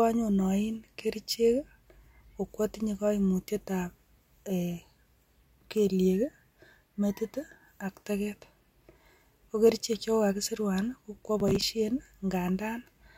kokonyon oin kerichek kii ko kwotinyee koimutyet ab kelyek kii metit tii ak teket, ko kerichek chekokakisirwok ko kwoboishek ngandan